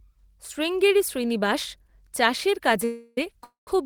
শ্রীঙ্গেরি শ্রীনিবাস চাষের কাজে খুব